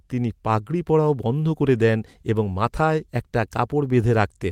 তিনি পাগড়ি পরাও বন্ধ করে দেন এবং মাথায় একটা কাপড় বেঁধে রাখতেন।